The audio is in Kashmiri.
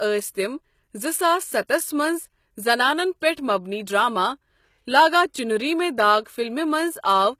ٲسۍ تِم زٕ ساس ستھس منٛز زنانَن پٮ۪ٹھ مبنی ڈرامہ لاگا چُنری میں داغ فلمہِ منٛز آو